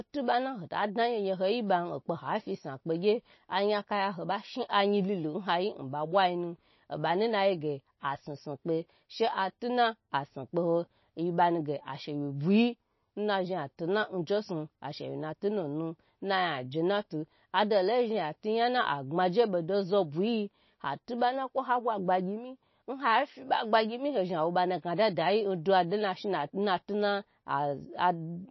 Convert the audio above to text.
ati yaho yaho yin ban hokpe hati sakpegy hayi kaya habashi ba lu lu nu nba bwayi obanu na yi ge asusu kpe she ha tina a sisi kepho agyibanuge ashewy buyi nna zhn ati na nje su nnzdin aje natu adolo odolo ya zhn ya tina ya gbaggyie bodo zo buyi ati'ba na kwa ha bwa gbagyi mi nha bwa gbagyimi obanu gna dadayi ndu ntina